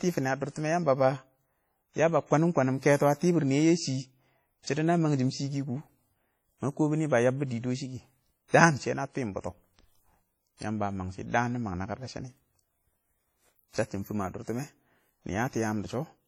fom yɛ shɪ a dʊr tɪmmɛ yamba fə ya kwanim kwanim keto a tibir nɪyɛ yɛ shɪ shɪdo na mang shɪm shɪ kɪ kʊ ma kobu nɪ ba yabdu dɪ, dɔ shɪ kɪ daan shɛ nɛ tim buttɔ yamba a mang shɪ daan nɪ mang nakɪr dɪ shonɪ shasshim fim a dʊr tɪmmɛ niyatu yaan dɪ sho